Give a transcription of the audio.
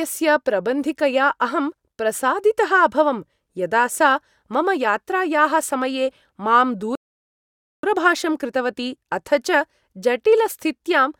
इत्यस्य प्रबन्धिकया अहं प्रसादितः अभवं यदा सा मम यात्रायाः समये मां दूरभाषं कृतवती अथ च जटिलस्थित्यां